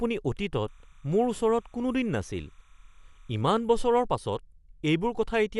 আপুনি অতীতত মোৰ ওচৰত কোনোদিন নাছিল। ইমান বছৰৰ পাছত এইবোৰ কথা এতিয়া